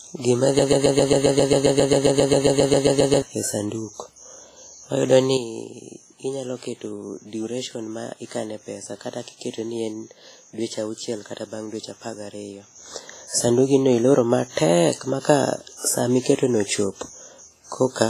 Gima dhi e sanduk. Wayudo ni ii inyalo keto duration ma ikane pesa kata kiketo ni en dweche auchiel kata bang' dweche apagario. Sandugino iloro matek maka samiketo no ochopo koka